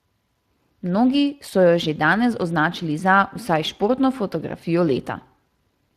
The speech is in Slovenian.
Mnogi so jo že danes označili za, vsaj športno fotografijo leta.